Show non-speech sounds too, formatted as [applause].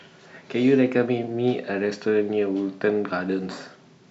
[noise] Can YOU recommend [noise] Me A Restaurant near [noise] Wilton Gardens